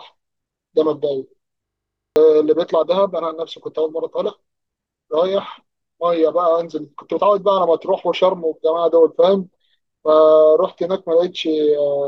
بحر ده مبدئيا آه، اللي بيطلع دهب أنا عن نفسي كنت أول مرة طالع رايح مية بقى أنزل كنت متعود بقى على مطروح وشرم والجماعة دول فاهم فروحت هناك ما لقيتش